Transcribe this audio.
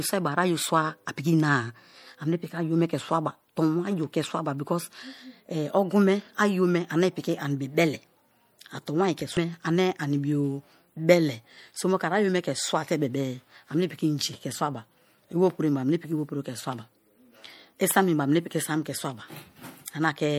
soi be-e a ayo swa-a a piki ena-a a meni piki ayo me ke swaba tonwain ayo ke swaba because ogu me ayo ane piki ani bio bele a tonwain ke swa ane ani bio bele, so moku a ayo me ke swate bebe-e a meni piki inji ke swaba, iwo opuro emi bebe-e ameni piki iwo opuro ke swaba isam emi be-e a meni piki isam ke swaba ane